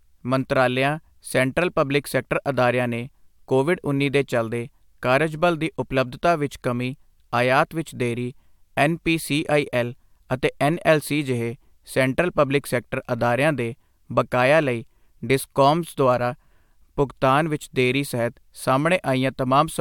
ਮੰਤਰਾਲਿਆਂ central public sector ਅਦਾਰਿਆਂ ਨੇ Covid ਉੱਨੀ ਦੇ ਚੱਲਦੇ ਕਾਰਜਬਲ ਦੀ ਉਪਲਬਧਤਾ ਵਿੱਚ ਕਮੀ, ਆਯਾਤ ਵਿੱਚ ਦੇਰੀ, N P C I L ਅਤੇ ਐੱਨ ਐੱਲ ਸੀ ਜਿਹੇ ਸੈਂਟਰਲ ਪਬਲਿਕ ਸੈਕਟਰ ਅਦਾਰਿਆਂ ਦੇ ਬਕਾਇਆਂ ਲਈ ਡਿਸਕੌਮਸ ਦੁਆਰਾ ਭੁਗਤਾਨ ਵਿੱਚ ਦੇਰੀ ਸਹਿਤ ਸਾਹਮਣੇ ਆਈਆਂ ਤਮਾਮ